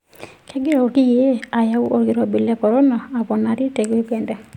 Kegira olkiye oyau olkirobi le korona aponari te uganda.